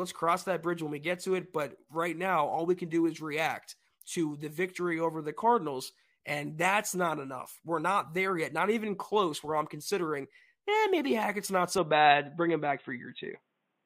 Let's cross that bridge when we get to it. But right now, all we can do is react to the victory over the Cardinals, and that's not enough. We're not there yet, not even close. Where I'm considering, eh, maybe Hackett's not so bad. Bring him back for year two.